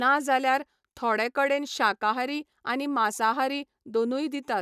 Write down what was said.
ना जाल्यार थोडे कडेन शाकाहारी आनी मासाहारी दोनूय दितात.